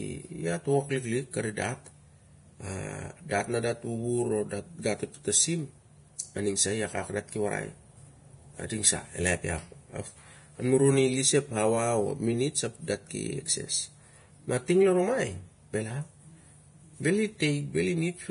apihat wek lik lak- kari dat. Dat warai a ninga i wakak, dat ki warai, an murin el is ep hawa o minits ap dat ki ekses. Ma ting lo rumai, belal, bel init